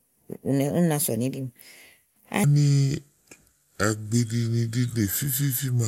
ún na so nì ìɖim ani àgbèɖi nìí ɖinè fifi